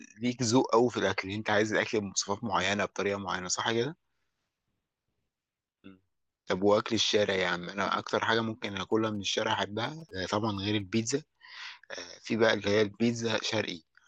ليك ذوق قوي في الاكل اللي انت عايز الاكل بمواصفات معينه بطريقه معينه صح كده مم. طب واكل الشارع يا عم انا اكتر حاجه ممكن اكلها من الشارع احبها آه، طبعا غير البيتزا آه، في بقى اللي هي البيتزا شرقي